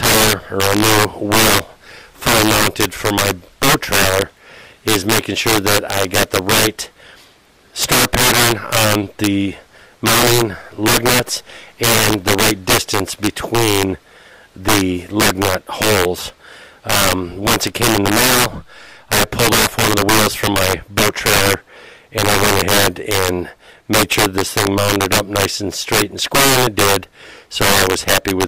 tire or a new wheel fully mounted for my boat trailer is making sure that I got the right star pattern on the mounting lug nuts and the right distance between the lug nut holes. Um, once it came in the mail, I pulled off one of the wheels from my boat trailer and I went ahead and made sure this thing mounted up nice and straight and square, and it did. So I was happy with